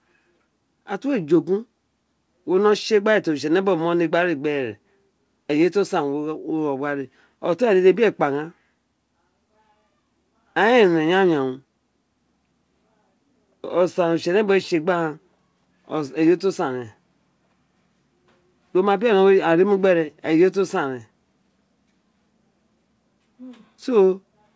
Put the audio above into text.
ira ti uwo éè jo ogun wo nō tse gba re tere oritse kérè mu ewo ni gba re gbere ren eye to gan wo gha gba re oton re wino eba éé kpaa aghen a ruren yawunyawun osan owun oritsenébuwe ese gbí aghan eye to san réen wo ma birọ a kpe ri mu gbéré eye to san réèn